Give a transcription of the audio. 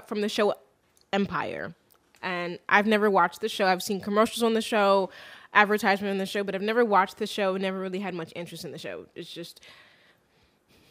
from the show Empire. And I've never watched the show. I've seen commercials on the show, advertisement on the show, but I've never watched the show, never really had much interest in the show. It's just,